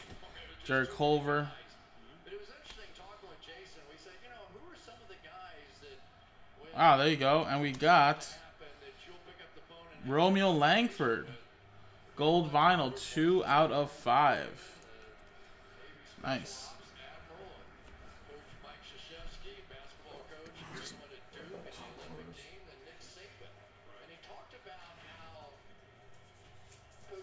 Jarrett Culver. Ah, there you go. And we got Romeo Langford. Gold vinyl, 2 out of 5. Nice.